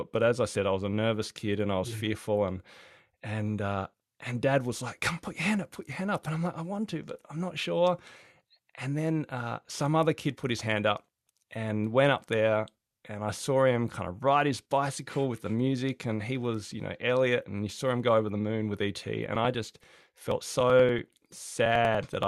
it. But as I said, I was a nervous kid and I was yeah. Mm. fearful. And, and, uh, and dad was like, Come put your hand up, put your hand up. And I'm like, I want to, but I'm not sure. And then uh, some other kid put his hand up and went up there and I saw him kind of ride his bicycle with the music, and he was, you know, Elliot, and you saw him go over the moon with ET, and I just felt so sad that